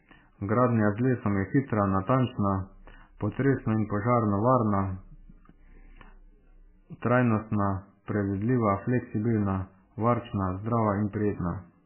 Gradnja z lesom je hitra, natančna, potresno in požarno varna, trajnostna, predvidljiva, fleksibilna, varčna, zdrava in prijetna!